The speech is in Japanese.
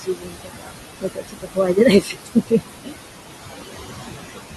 自分とかだったらちょっと怖いじゃないですか。